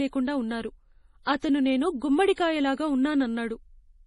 లేకుండా ఉన్నారు. అతను నేను గుమ్మడికాయ లాగా ఉన్నానన్నాడు.